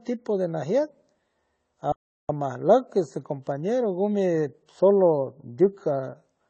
tipo de najier amajluck este compañero gumie sdo ndyuck a